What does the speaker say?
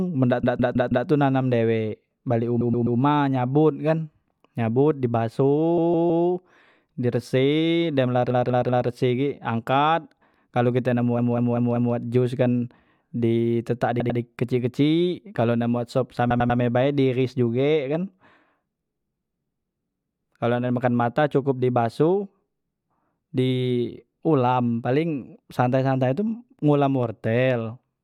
men dak tu nanam dewek bale humah nyabot kan, nyabot di basoh di rese dem men la rese gek angkat kalu kite nak mbuat jus kan di tetak dik kecik- kecik kalu nak mbuat sop same bae di ires juge kan kalu nak makan mata cukop di basoh di ulam paleng santai- santai tu ngulam wortel.